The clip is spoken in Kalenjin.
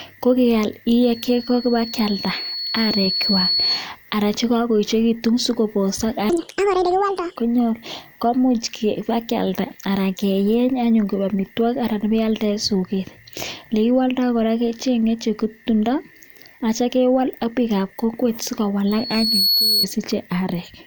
kealdai kopa sogeek anan kewal ak oiik ap kokweet